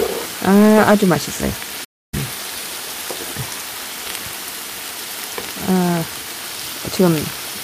아, 아주 맛있어요. 음. 아, 지금